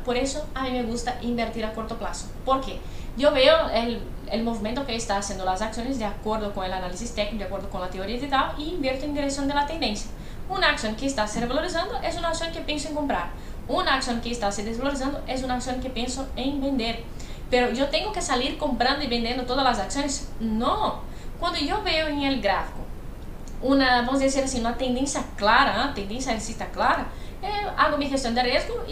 Por eso a mí me gusta invertir a corto plazo. ¿Por qué? yo veo el, movimiento que está haciendo las acciones de acuerdo con el análisis técnico, de acuerdo con la teoría de tal, y invierto en dirección de la tendencia. Una acción que está se revalorizando es una acción que pienso en comprar. Una acción que está se desvalorizando es una acción que pienso en vender. Pero yo tengo que salir comprando y vendiendo todas las acciones. No. Cuando yo veo en el gráfico una, vamos a decir así, una tendencia clara, tendencia alcista clara, eh, hago mi gestión de riesgo